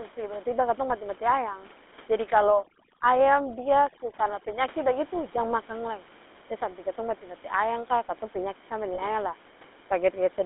tiba-tiba katong mati-mati ayang. Jadi kalu ayam dia sukanal penyaki bagitu jang makang lai jang sampe katong mati-mati ayam ka, katong penyaki sama deng ayam lah kaget-kaget